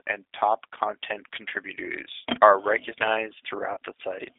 and top content contributors are recognized throughout the site.